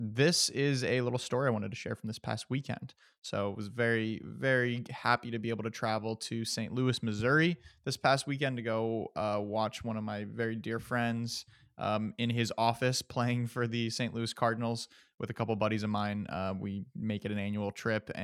this is a little story I wanted to share from this past weekend. So, I was very, very happy to be able to travel to St. Louis, Missouri this past weekend to go uh, watch one of my very dear friends um, in his office playing for the St. Louis Cardinals with a couple buddies of mine. Uh, we make it an annual trip,